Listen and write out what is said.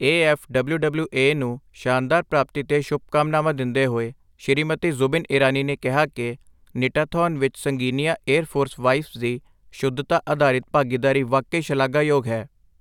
A F W W A ਨੂੰ ਸ਼ਾਨਦਾਰ ਪ੍ਰਾਪਤੀ ਤੇ ਸ਼ੁਭਕਾਮਨਾਵਾਂ ਦਿੰਦੇ ਹੋਏ, ਸ਼੍ਰੀਮਤੀ ਜ਼ੁਬਿਨ ਇਰਾਨੀ ਨੇ ਕਿਹਾ ਕਿ, ਨਿਟਾਥੌਨ ਵਿੱਚ ਸੰਗਿਨੀਆਂ ਏਅਰ ਫੋਰਸ ਵਾਈਵਜ਼ ਦੀ ਸ਼ੁੱਧਤਾ ਆਧਾਰਿਤ ਭਾਗੀਦਾਰੀ ਵਾਕਈ ਸ਼ਲਾਘਾਯੋਗ ਹੈ।